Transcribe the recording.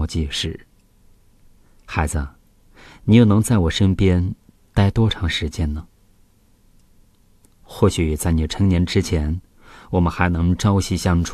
计时。孩子，你又能在我身边待多长时间呢？或许在你成年之前，我们还能朝夕相